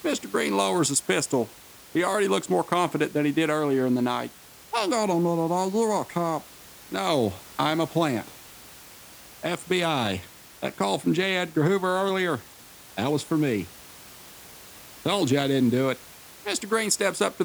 Mr. Green lowers his pistol. He already looks more confident than he did earlier in the night. Hang on a minute, are you a cop? No, I'm a plant. FBI, that call from J. Edgar Hoover earlier, that was for me. I told you I didn't do it. Mr. Green steps up to